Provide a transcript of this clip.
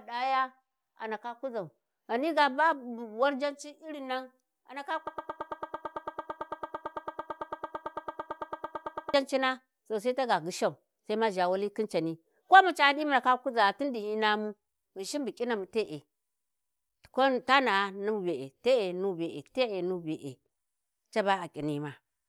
ghu ɗaya a ndaka kuʒau, ghani ga ba bu bu warjancin irin nan a ndaka warjan cina to sai taga ghishau Sai ma ʒha wali khin cani, ko mu ca ɗi mu ndaka kuʒa-a tindi hyi na-a mu Ghinshin bu ƙina mu te'e ko tana a nu be e, te e nu be e Ca ba a ƙinni ma,